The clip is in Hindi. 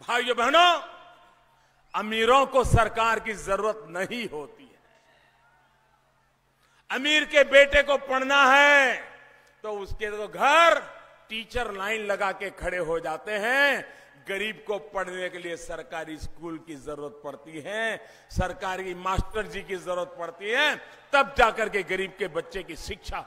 भाइयों बहनों अमीरों को सरकार की जरूरत नहीं होती है अमीर के बेटे को पढ़ना है तो उसके तो घर टीचर लाइन लगा के खड़े हो जाते हैं गरीब को पढ़ने के लिए सरकारी स्कूल की जरूरत पड़ती है सरकारी मास्टर जी की जरूरत पड़ती है तब जाकर के गरीब के बच्चे की शिक्षा